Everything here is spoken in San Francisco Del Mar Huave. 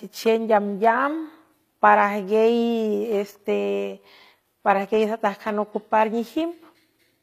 yamyam parajguiey satajcan ocupar nejim.